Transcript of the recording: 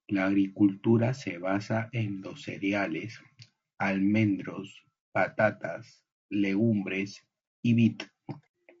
La agricultura se basa en los cereales, almendros, patatas, legumbres y vid.